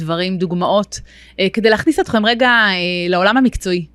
דברים, דוגמאות, uh, כדי להכניס אתכם רגע uh, לעולם המקצועי